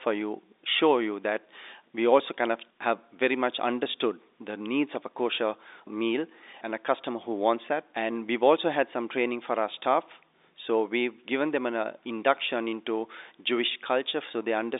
for you show you that we also kind of have very much understood the needs of a kosher meal and a customer who wants that. And we've also had some training for our staff. So we've given them an uh, induction into Jewish culture so they